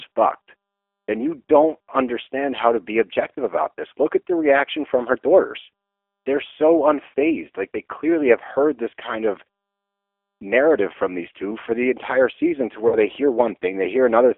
fucked, then you don't understand how to be objective about this. Look at the reaction from her daughters. They're so unfazed. Like they clearly have heard this kind of narrative from these two for the entire season to where they hear one thing, they hear another